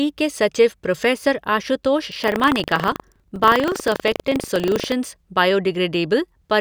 T के सचिव professor Ashutosh Sharma ने कहा, बायो सरफ़ेक्टेंट सोल्यूशंस बायोडिग्रेडेबल,